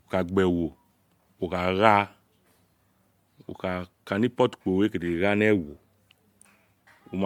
ka gba ewo wo ka gba wo ka ka ni potti kele gha ni ewo wo ma